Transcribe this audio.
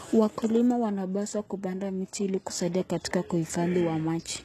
Wakulima wanapaswa kupanda miti ili kusaidia katika uhifadhi wa maji.